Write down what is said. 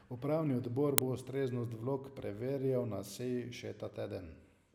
Upravni odbor bo ustreznost vlog preverjal na seji še ta teden.